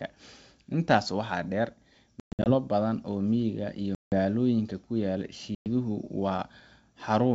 Intaa waxaa dheer, meelo badan oo miyiga iyo magaalooyinka ku yaal, shiiduhu waa xarun